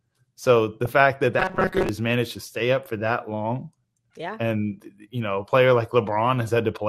So the fact that that record has managed to stay up for that long yeah. And you know, a player like LeBron has had to